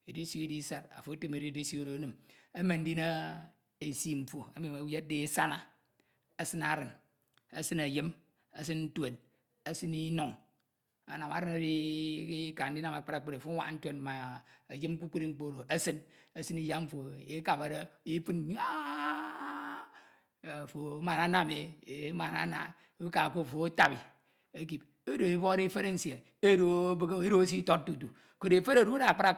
Edesi oro isad ofo etemede edesi oro enim, emen ndim esi mfo ofo ekeyedde asana esin adin, esin ntuen, esin inun, ika ndisana. ndinsm akpri akpri ofo anwanha ntuen ma eyim kpukpru mkpo oro esin esin iyak mfo akabade efid nyaua a. ofo amana anam e emana ana ika ko ofo atebi ekip edo ebokide efere nsie edo esitod koro efere oro uda. akpri